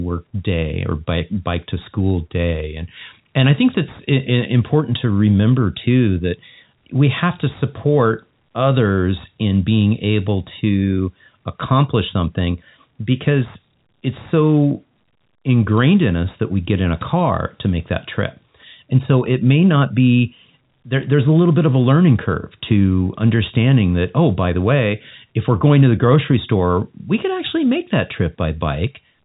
work day or bike bike to school day and and I think that's I- important to remember too that we have to support others in being able to accomplish something because it's so ingrained in us that we get in a car to make that trip. And so it may not be there, there's a little bit of a learning curve to understanding that, oh, by the way, if we're going to the grocery store, we could actually make that trip by bike,